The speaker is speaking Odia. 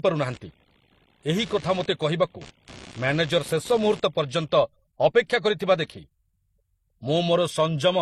ପାରୁନାହାନ୍ତି, ଏହି କଥା ମୋତେ କହିବାକୁ ମ୍ୟାନେଜର ଶେଷ ମୁହୂର୍ତ୍ତ ପର୍ଯ୍ୟନ୍ତ ଅପେକ୍ଷା କରିଥିବା ଦେଖି ମୁଁ ମୋର ସଂଯମ